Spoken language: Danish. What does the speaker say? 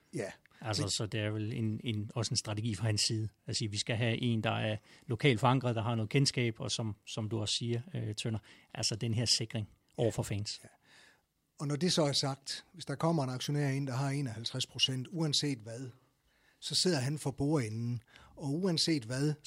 Ja. ja. Altså, så det er vel en, en, også en strategi fra hans side. Altså, sige, vi skal have en, der er lokalt forankret, der har noget kendskab, og som, som du også siger, øh, Tønder, altså den her sikring over for fans. Ja. Og når det så er sagt, hvis der kommer en aktionær ind, der har 51 procent, uanset hvad, så sidder han for bordenden. Og uanset hvad,